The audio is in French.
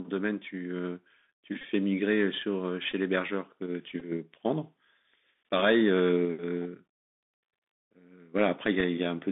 de domaine, tu, euh, tu le fais migrer sur, euh, chez l'hébergeur que tu veux prendre. Pareil, euh, euh, euh, voilà, après, il y a, il y a un peu